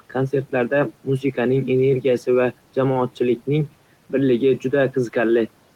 Konsertlarda musiqaning energiyasi va jamoatchilikning birligi juda qiziqarli